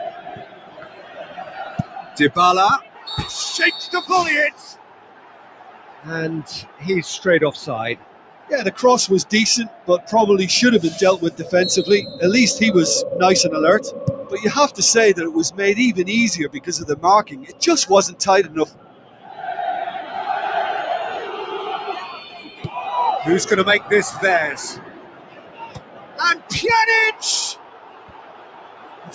Dybala shakes the volley And he's straight offside. Yeah, the cross was decent, but probably should have been dealt with defensively. At least he was nice and alert. But you have to say that it was made even easier because of the marking. It just wasn't tight enough. Who's going to make this theirs? And Pjanic! It's